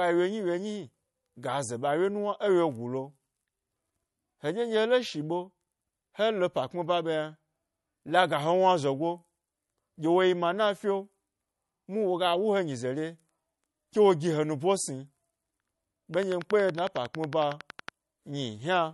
yi wyonyi wyonyi hni ga ze ɓa wye nuwna ewyegulo he ɗye nɗye heloshi ɓe, he lo ‘pa kpmi ba ɓem yna laga he wna zogo gɗye wo yi mana fyo muhni wega wu he nyize re ke wu gihe nubo sni ɓe nɗye mi kpe dna efa kpmi nyi hna